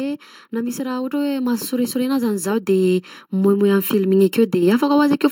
de raha misy ohatra hoe mahasoresorena ary zaho de mimoemoe amin'iny filme iny akeo de afaka hoazy akeo